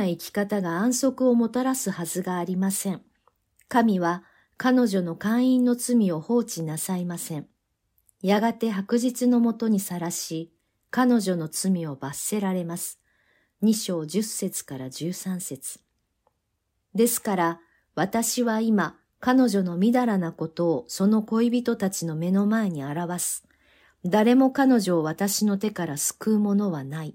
生き方が安息をもたらすはずがありません。神は彼女の会員の罪を放置なさいません。やがて白日のもとにさらし、彼女の罪を罰せられます。二章十節から十三節。ですから、私は今、彼女のみだらなことをその恋人たちの目の前に表す。誰も彼女を私の手から救うものはない。